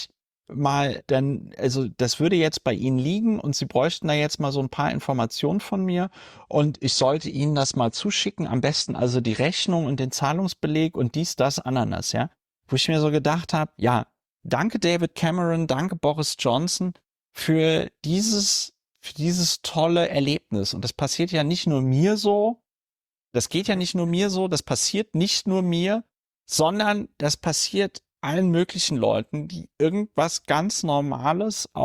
mal denn also das würde jetzt bei Ihnen liegen und Sie bräuchten da jetzt mal so ein paar Informationen von mir und ich sollte Ihnen das mal zuschicken, am besten also die Rechnung und den Zahlungsbeleg und dies, das, ananas, ja. Wo ich mir so gedacht habe, ja, danke David Cameron, danke Boris Johnson für dieses, für dieses tolle Erlebnis. Und das passiert ja nicht nur mir so, das geht ja nicht nur mir so, das passiert nicht nur mir, sondern das passiert allen möglichen Leuten, die irgendwas ganz Normales